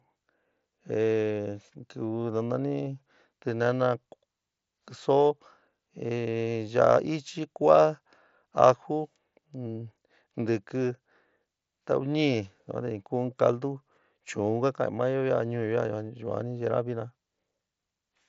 ee ni kivi no nani tínona soo, ee yora ichi kua, aju, ntekí tou ñii te ni kau in catlu chuu ja ka´a kata mayo nuyo ya´a yua ni yeera niña.